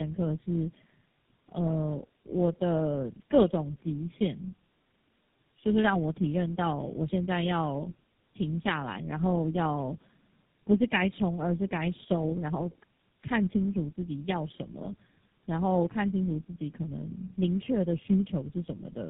深刻？是呃，我的各种极限，就是让我体认到我现在要停下来，然后要不是该冲，而是该收，然后看清楚自己要什么，然后看清楚自己可能明确的需求是什么的。